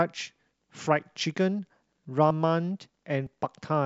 Karaage Fried Chicken and Pad